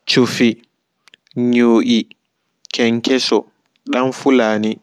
Cufi nyu'e kenkeso danfulani